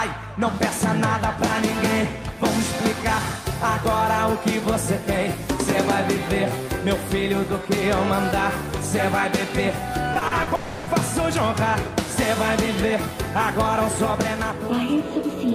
não peça nada pra ninguém Vou explicar agora o que você tem Você vai viver, meu filho, do que eu mandar Você vai beber da água faço jogar vai viver agora o sobrenatural. Né?